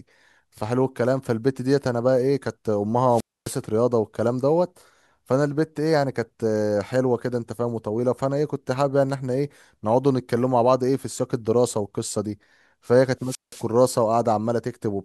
فحلو الكلام فالبت ديت انا بقى ايه كانت امها رياضه والكلام دوت فانا البت ايه يعني كانت آه، حلوه كده انت فاهم وطويله فانا ايه كنت حابب يعني ان احنا ايه نقعدوا نتكلموا مع بعض ايه في سياق الدراسه والقصه دي فهي كانت الكراسه وقاعده عماله تكتب